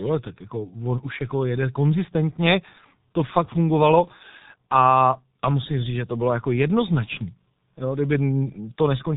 vole, tak jako on už jako jede konzistentně, to fakt fungovalo a, a musím říct, že to bylo jako jednoznačný. Jo, kdyby to neskončilo,